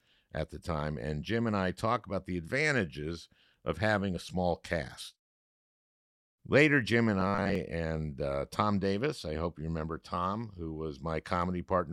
at the time, and Jim and I talk about the advantages of having a small cast. Later, Jim and I and uh, Tom Davis, I hope you remember Tom, who was my comedy partner